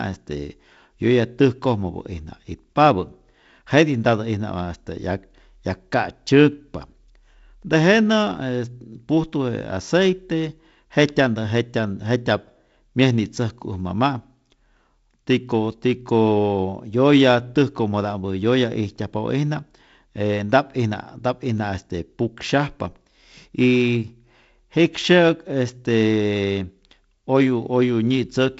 este yoya täjkojmäpä'ijna itpapä, jetij ntatä'ijna ä este 'yak yak'ka'tzyäkpa, tejenä e pujtu je aceite jet'tya'ntä jet'tya'n jetyap myesnitzäjku äj mama', tiko tikooo yoya täjkojmota'mpä yoya ijtyajpapä'ijna e nta'p nta'p'ijna este puksyajpa, y jiksye'äk este oyu oyu nyi'tzäki